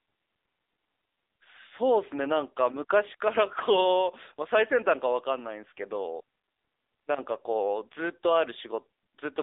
そうですね。なんか昔からこう、まあ、最先端かわかんないんですけど、なんかこう、ずっとある仕事、ずっと